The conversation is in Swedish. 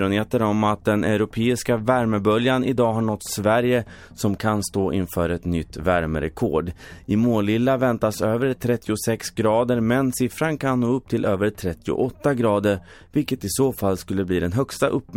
TV4-nyheterna om att den europeiska värmeböljan idag har nått Sverige som kan stå inför ett nytt värmerekord. I Målilla väntas över 36 grader men siffran kan nå upp till över 38 grader vilket i så fall skulle bli den högsta uppmätta